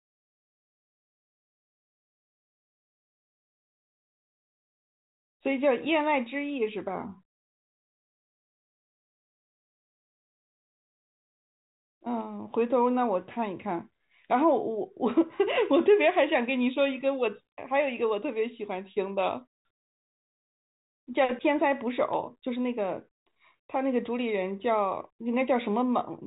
所以叫言外之意是吧？嗯，回头那我看一看。然后我我 我特别还想跟你说一个我还有一个我特别喜欢听的。叫天才捕手，就是那个他那个主理人叫应该叫什么猛，